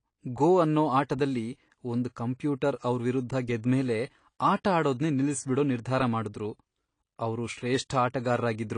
"ಗೋ" ಅನ್ನೋ ಆಟದಲ್ಲಿ ಒಂದ್ ಕಂಪ್ಯೂಟರ್ ಅವ್ರ್ ವಿರುದ್ಧ ಗೆದ್ಮೇಲೆ ಆಟ ಆಡೋದ್ನೇ ನಿಲ್ಲಿಸ್ಬಿಡೋ ನಿರ್ಧಾರ ಮಾಡುದ್ರು. ಅವ್ರು ಶ್ರೇಷ್ಠ ಆಟಗಾರ್ರಾಗಿದ್ರು,